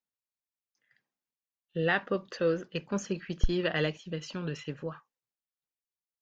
L'apoptose est consécutive à l'activation de ces voies.